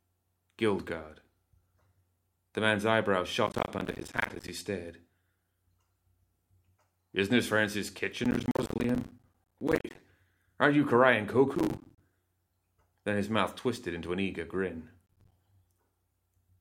Guildguard. The man's eyebrows shot up under his hat as he stared. Isn't this Francis Kitchener's mausoleum? Wait, aren't you Kirai Ankoku? Then his mouth twisted into an eager grin.